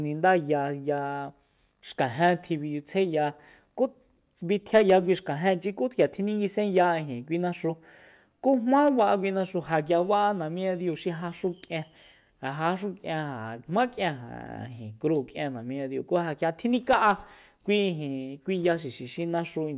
tjinindá ya- ya xkajen tjiminchyitsjaeya ku bitjiaya kui xkajenchi ku k'ia tjininguis'enya ijin kui naxu ku jmá ba'a kui naxu k'ia ba'a namiñadiu xi ja xu k'ien ja jaxu k'ien jma k'ien ja kru k'ien namiña diu ku ja k'ia tjinika'a kui ijin kui ya xixi xi naxu